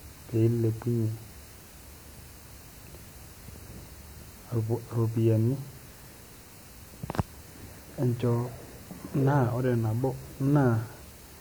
peilepunyieirpo iropiani encho naa ore nabo naa